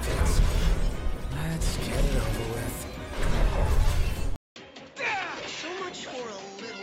Let's get it over with. So much for a little